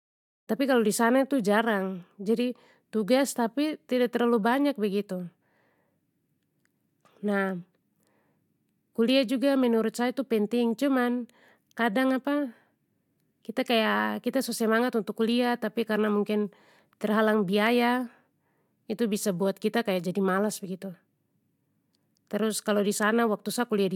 nah tapi kalo disana itu jarang, jadi tugas tapi tidak terlalu banyak begitu. Nah, kuliah juga menurut sa itu penting cuman, kadang kita kaya kita su semangat untuk kuliah tapi karna mungkin terhalang biaya, itu bisa buat kita kaya jadi malas begitu, terus kalo disana waktu sa kuliah